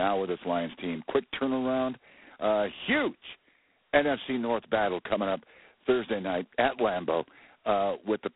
now with this Lions team. Quick turnaround, uh, huge NFC North battle coming up Thursday night at Lambeau uh, with the